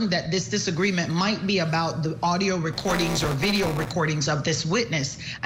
that this disagreement might be about the audio recordings or video recordings of this witness,